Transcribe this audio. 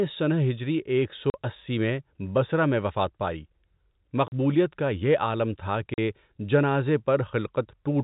سنہ ہجری ایک سو اسّی میں بصرہ میں وفات پائی۔ مقبولیت کا یہ عالم تھا کہ جنازہ پر خلقت ٹوٹ